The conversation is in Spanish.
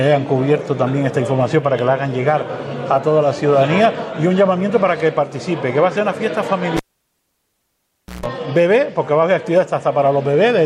hayan cubierto también esta información para que la hagan llegar a toda la ciudadanía y un llamamiento para que participe, que va a ser una fiesta familiar bebés, porque va a haber actividades hasta para los bebés